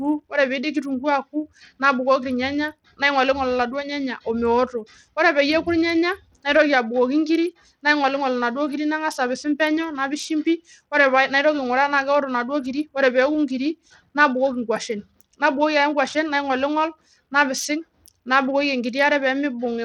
wore piidip kirunguu aaku, nabukoki ilnyanya, ningolingol iladuo nyanya omeoto. Wore peyie eeku ilnyanya, naitoki abukoki inkirik, naingolingol inaduo kiri nangas apising penyo, napik shimbi, wore pee naitoki ainguraa tenaa keoto inaduo kiri. Wore peeku inkirik, nabukoki ingwashen. Nabukoki ake ingwashen naingolingol, napising, nabukoki enkiti aare pee miibung